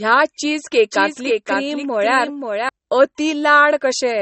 ह्या चीजकेकांतली क्रीम म्हळ्यार अति लाड कशे